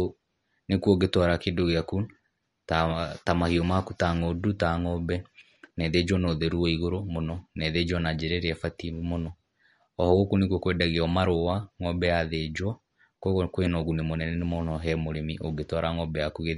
nĩkuo ũngĩtwara kĩndũ gĩaku ta mahiũ maku, ta ng'ondu, ta ng'ombe, na ithĩnjwo na ũtheru wĩ igũrũ mũno, na ĩthĩnjwo na njĩra ĩrĩa ĩbatie mũno. O gũkũ nĩkuo kwendagio marũũa ng'ombe ya thĩnjwo, koguo kwĩ na ũguni mũnene mũno he mũrĩmi ũngĩtwara ng'ombe yaku